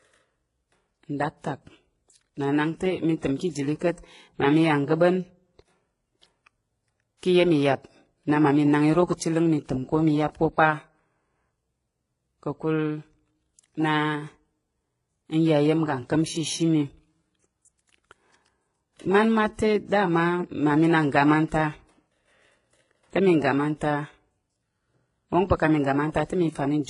nɗaktak. Na nak te mi təm ka̱ jili ka̱t. Mmami yang ga̱ɓa̱n ka̱ iya̱m iyap na mmami nang iro ka̱ ciləng mi təm ko mi yap ko kpa ka̱kul na nya iya̱m ga nka̱mshi ishi mi matmat te "dama" mmami na ga amanta, te mi ga manta wong pa̱ mi ga manta te mi fa jum